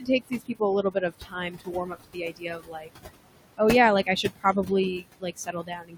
it takes these people a little bit of time to warm up to the idea of like oh yeah like i should probably like settle down and